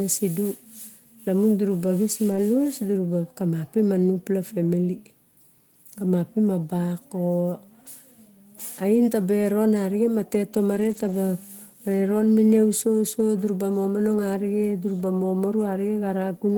ones tidu lamon dura ba xis malus duroba kamapim a niupla family. Kamapim a bak, o oin taberon arixen ma tet tomare mine uso, uso duraba momonong arixe duraba monong arixe xa rei gunon,